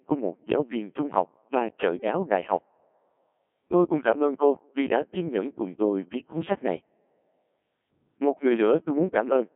của một giáo viên trung học và trợ giáo đại học. Tôi cũng cảm ơn cô vì đã kiên nhẫn cùng tôi viết cuốn sách này. Một người nữa tôi muốn cảm ơn